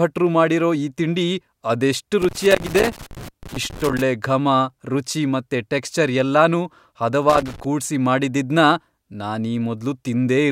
ಭಟ್ರು ಮಾಡಿರೋ ಈ ತಿಂಡಿ ಅದೆಷ್ಟ್ ರುಚ್ಯಾಗಿದೆ! ಇಷ್ಟೊಳ್ಳೆ ಘಮ, ರುಚಿ ಮತ್ತೆ ಟೆಕ್ಷ್ಚರ್ ಎಲ್ಲನೂ ಹದವಾಗ್ ಕೂಡ್ಸಿ ಮಾಡಿದ್ದಿದ್ನ ನಾನ್ ಈ ಮೊದ್ಲು ತಿಂದೇ